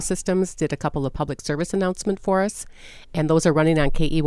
systems did a couple of public service announcements for us and those are running on keyc